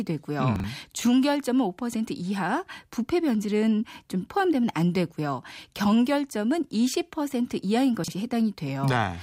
되고요. 음. 중결점은 5% 이하, 부패 변질은 좀 포함되면 안 되고요. 경결점은 20% 이하인 것이 해당이 돼요. 네.